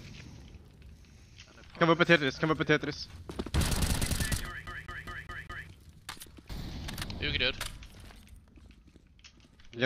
Kan vara uppe Tetris, kan vara uppe Tetris. Hugg död.